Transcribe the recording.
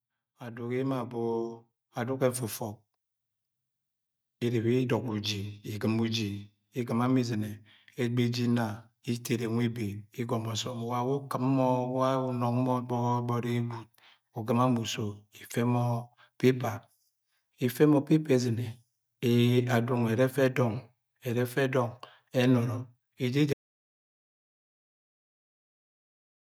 aduk yẹ emo aduk ẹfọfọp. Iri iwa idọgọ uji, igima uji. Igima mọ izine. Egba eje inna itere nwe ebe, igọmọ ọsọm uwa uwu ukim mọ, uwa unong nw gbogbori gwud, ukima uso ufẹ mọ pepa ifẹ mọ pepa izine, aduk nwẹ ẹrẹ ẹdọng, ẹrẹ ẹdọng. Ẹnọrọ, eje ẹjara